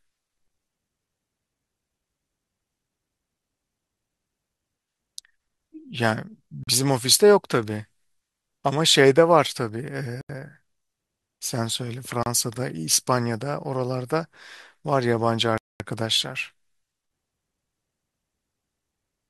Yani bizim ofiste yok tabii ama şeyde var tabii e, sen söyle Fransa'da, İspanya'da oralarda var yabancı arkadaşlar.